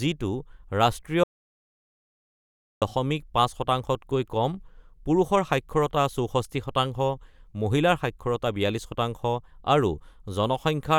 যিটো ৰাষ্ট্ৰীয় ৫৯.৫%তকৈ কম: পুৰুষৰ সাক্ষৰতা ৬৪%, মহিলাৰ সাক্ষৰতা ৪২%, আৰু জনসংখ্যাৰ